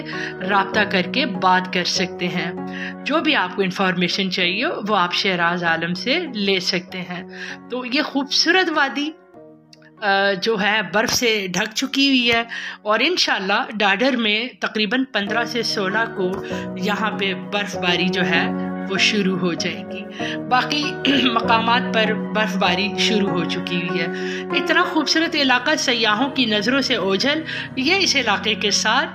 रबता करके बात कर सकते हैं जो भी आपको इन्फॉर्मेशन चाहिए वो आप शहराज आलम से ले सकते हैं तो ये खूबसूरत वादी जो है बर्फ़ से ढक चुकी हुई है और इन डाडर में तकरीबन 15 से 16 को यहाँ पे बर्फ़बारी जो है वो शुरू हो जाएगी बाकी मकाम पर बर्फ़बारी शुरू हो चुकी हुई है इतना खूबसूरत इलाका सयाहों की नज़रों से ओझल ये इस इलाके के साथ